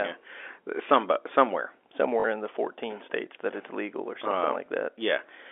some somewhere, somewhere in the 14 states that it's legal or something Uh, like that. yeah.